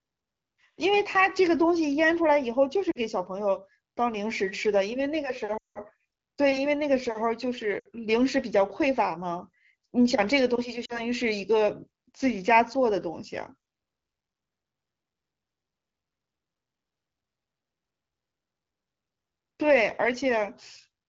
因为它这个东西腌出来以后，就是给小朋友当零食吃的。因为那个时候，对，因为那个时候就是零食比较匮乏嘛。你想，这个东西就相是一个自己家做的东西啊。对，而且，